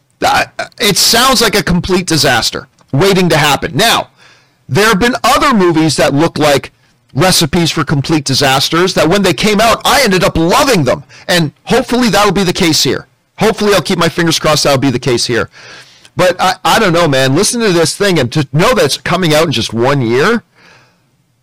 It sounds like a complete disaster waiting to happen. Now, there have been other movies that look like recipes for complete disasters that when they came out, I ended up loving them. And hopefully that'll be the case here. Hopefully I'll keep my fingers crossed that'll be the case here. But I, I don't know, man. Listen to this thing and to know that it's coming out in just one year.